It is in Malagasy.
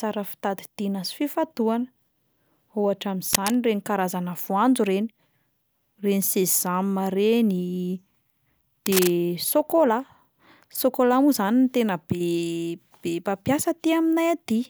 fitadidiana sy fifantohana, ohatra amin'izany ireny karazana voanjo ireny, reny sésame 'reny, de sôkôla, sôkôla moa zany no tena be- be mpampiasa aty aminay aty,